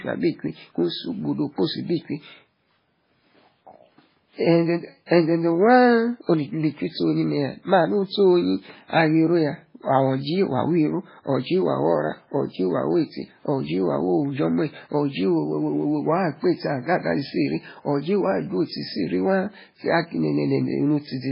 yefia bitcháy kan si ogude exposi bi' tchui enzeze, enzeze waa in Achui utchionyi me'ya, orji wa wii ru, orji waa woora, orji wa wei eitchi, orji wa wii'uji waa kpe etchi agaga isirc waa. Akin zenze zenze nuu'tchi izi zi